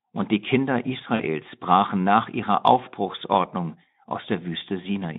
Und die Kinder Israels brachen nach ihrer Aufbruchsordnung aus der Wüste Sinai